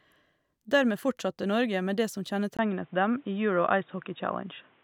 Dermed fortsatte Norge med det som kjennetegnet dem i Euro Ice Hockey Challenge.